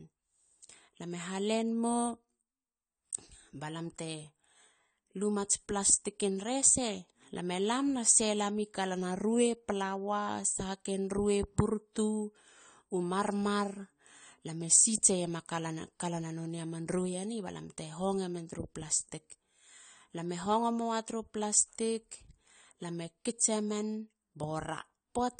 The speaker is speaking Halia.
lam e halen mo balam te lumats plastikin rese. lam e lam na sei lami kalana ruei,. ppalawa. a sahaken ruei. purutu. u marmar. lam e tsitsiema kalana nonei aman ruei eni balamte honge men turu plastik. lam e hongo mowa turu plastik. lam e kitsemen. bora. poatan